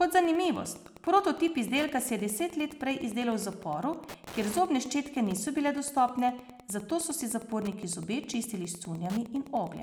Kot zanimivost, prototip izdelka si je deset let prej izdelal v zaporu, kjer zobne ščetke niso bile dostopne, zato so si zaporniki zobe čistili s cunjami in ogljem.